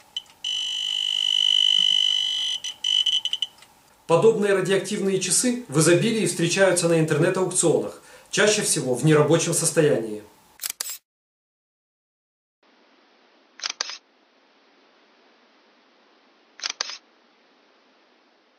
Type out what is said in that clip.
Подобные радиоактивные часы в изобилии встречаются на интернет-аукционах, чаще всего в нерабочем состоянии.